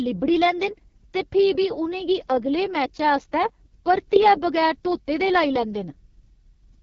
लिब्बड़ी लैंदे न ते फ्ही बी उ'नें गी अगले मैचै आस्तै परतियै बगैर धोते दे लाई लैंदे न।